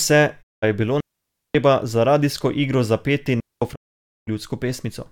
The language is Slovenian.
se, je bilo treba za radijsko igro zapeti neko ljudsko pesmico.